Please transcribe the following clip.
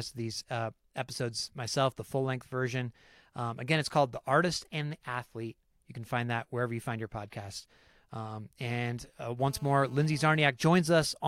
of these uh, episodes myself, the full length version. Um, again, it's called The Artist and the Athlete. You can find that wherever you find your podcast. Um, and uh, once more, Lindsay Czarniak joins us